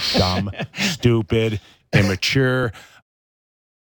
dumb, stupid immature. uh, I didn't get my